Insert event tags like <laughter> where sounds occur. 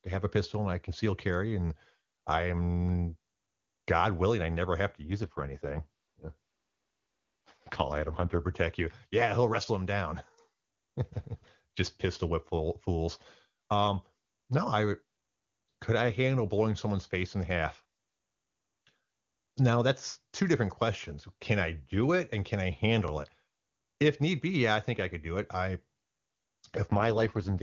have a pistol and I conceal carry, and I am, God willing, I never have to use it for anything. Yeah. <laughs> Call Adam Hunter, protect you. Yeah, he'll wrestle him down. <laughs> Just pistol whip fool, fools. Um, no, I could I handle blowing someone's face in half. Now that's two different questions. Can I do it, and can I handle it? if need be, yeah, I think I could do it. I, if my life was in